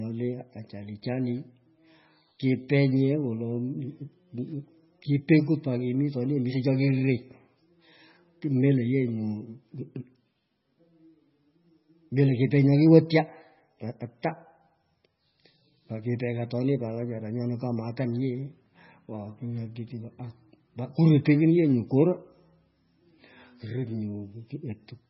nye lo ajali ajali. Kipech nye wolo, kip kipekut pat, kimitoni omisho cho kiriro. Melo yee nyu bila kipech nyo kiwoo ta ata. Nyo kipekatana pat wechara, nyona komakan yee. kurepekin yee nyu koro, korir nyu tukwuum